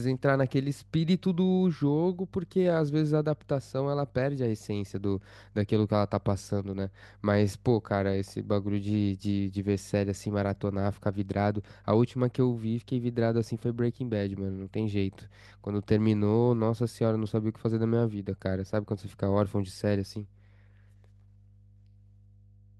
entrar naquele espírito do jogo, porque às vezes a adaptação ela perde a essência do, daquilo que ela tá passando, né? Mas, pô, cara, esse bagulho de, de, de ver série assim, maratonar, ficar vidrado. A última que eu vi, fiquei vidrado assim, foi Breaking Bad, mano. Não tem jeito. Quando terminou, nossa senhora, eu não sabia o que fazer da minha vida, cara. Sabe quando você fica órfão de série assim?